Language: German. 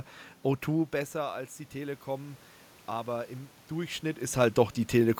O2 besser als die Telekom. Aber im Durchschnitt ist halt doch die Telekom